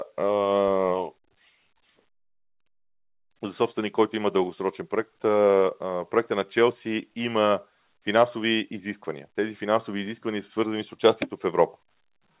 а, за собственик, който има дългосрочен проект. А, а, проекта на Челси има финансови изисквания. Тези финансови изисквания са свързани с участието в Европа.